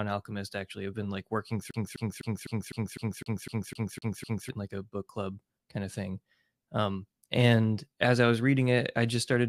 non-alchemist actually have been like working through in like a book club kind of thing. Um, and as I was reading it, I just started